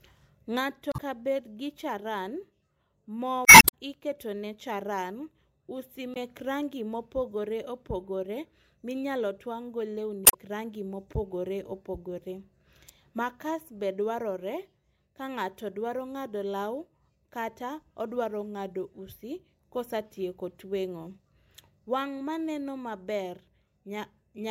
Ng'ato nyaka bed gi charan, moo iketo ne charan, usi mek rangi mopogore opogore minyalo twang' go lewni rangi mopogore opogore. Makas be dwarore ka ng'ato dwaro ng'ado law kata odwaro ng'ado usi kosatieko tweng'o. Wang' maneno maber nya